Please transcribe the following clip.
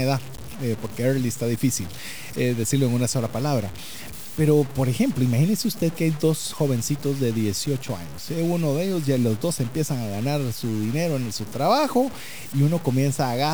edad, eh, porque early está difícil eh, decirlo en una sola palabra. Pero, por ejemplo, imagínese usted que hay dos jovencitos de 18 años. ¿eh? Uno de ellos ya los dos empiezan a ganar su dinero en su trabajo y uno comienza a